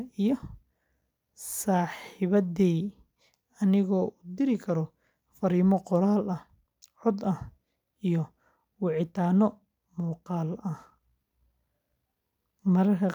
iyo saaxiibadey anigoo u diri kara fariimo qoraal ah, cod ah, iyo wicitaano muuqaal ah. Mararka